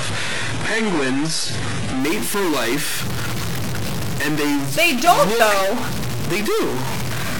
Penguins mate for life, and they they don't look, though. They do.